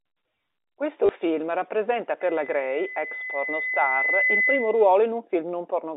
Questo film rappresenta per la Grey, ex-pornostar, il primo ruolo in un film